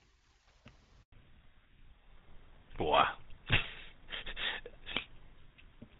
Buah.